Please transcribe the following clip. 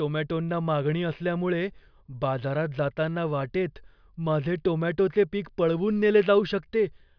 टोमॅटोंना मागणी असल्यामुळे, बाजारात जाताना वाटेत माझे टोमॅटोचे पिक पळवून नेले जाऊ शकते